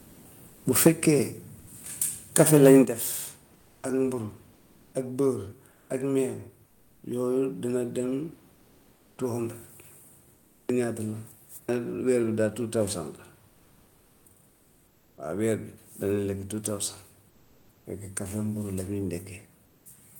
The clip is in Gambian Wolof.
bu fekkee kafe lañu def ak mburu ak bëer ak meew, loolu dina dem two hundred. weer wi daal two thousand la. Waa weer bi dangay lekk two thousand, kër gi kafeeg mburu lañuy ndékkee.